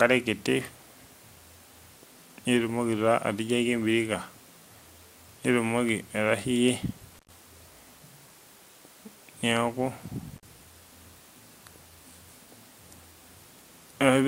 enkare kiti nitumoki taa atijiaki embirika nitumoki aitasheyie neeku ore pee